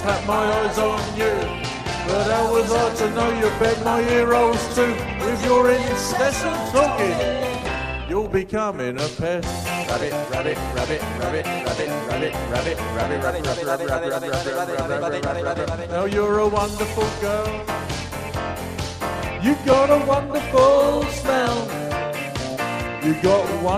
had my eyes on you. But how was I to know you bent my ear rolls too? If you're incessant talking, you'll be coming a pest. Rabbit, rabbit, rabbit, rabbit, rabbit, rabbit, rabbit, rabbit, rabbit, rabbit, rabbit, rabbit, rabbit, rabbit, rabbit. Now you're a wonderful girl. You've got a wonderful smell. You have got